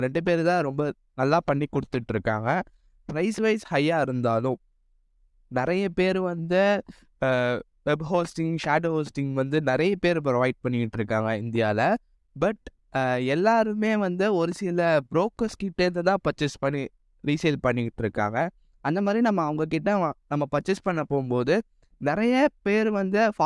ரெண்டு பேர் தான் ரொம்ப நல்லா பண்ணி கொடுத்துட்ருக்காங்க ப்ரைஸ் வைஸ் ஹையாக இருந்தாலும் நிறைய பேர் வந்து வெப் ஹோஸ்டிங் ஷேடோ ஹோஸ்டிங் வந்து நிறைய பேர் ப்ரொவைட் பண்ணிக்கிட்டு இருக்காங்க இந்தியாவில் பட் எல்லாருமே வந்து ஒரு சில ப்ரோக்கர்ஸ் கிட்டேருந்து தான் பர்ச்சேஸ் பண்ணி ரீசேல் பண்ணிக்கிட்டு இருக்காங்க அந்த மாதிரி நம்ம அவங்கக்கிட்ட நம்ம பர்ச்சேஸ் பண்ண போகும்போது நிறைய பேர் வந்து